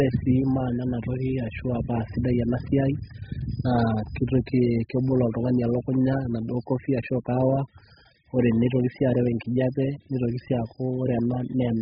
ore sii maana ena toki ashua paa sidai ena siai naa keitoki kebol oltung'ani elukunya enaduo coffee ashuua kaawa ore neitoki sii areu enkijape piaku ore ena naa